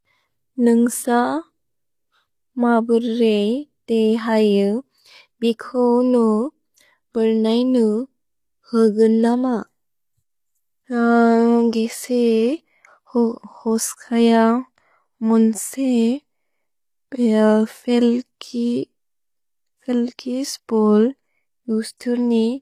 अन्ग्स मबुर्रे ते हज् बिखोनु पुर्नैनु ह्ग्न् लम। अन्गिसे होस्कज मुन्से फेल्कि स्पोल् गुस्तुनि